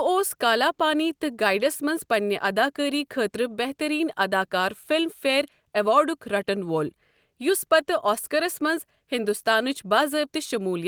اوس کالا پانی تہٕ گائیڈس منٛز پننہِ اداکٲری خٲطرٕ بہترین اداکار فلم فیئر ایوارڈُک رٹَن وول یوٚس پتہٕ آسکرَس منٛز ہندوستانٕچ باضابطہ شمولیت